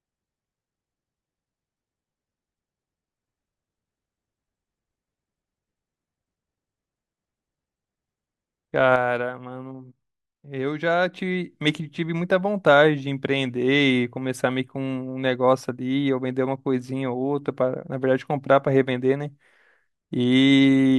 Cara, mano, Eu já ti- meio que tive muita vontade de empreender e começar meio que um um negócio ali, ou vender uma coisinha ou outra, para, na verdade, comprar para revender, né? E